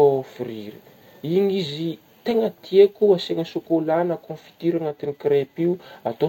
firiry ,igny izy tegna tiako asiagna sôkôla na kôfitira agnaty krepy io, atao